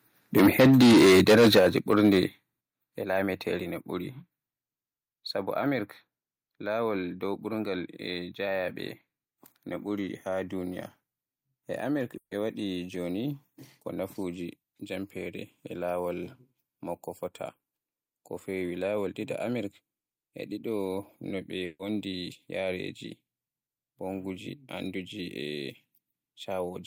ɗum heddii e darajaaji ɓurɗe e laamateeri no ɓuri, sabu Amerk on laawol dow ɓurtal e jeyaaɓe no ɓuri ha duniya. E Amerk, ɓe waɗi jooni ko nafagude, jamfaare, e laawol makko fota. Ko feewi laawol ɗiɗi e Amerk e ɗoo, no ɓe wondi e yareji, ɓanggudeji, addinaaji e carwooji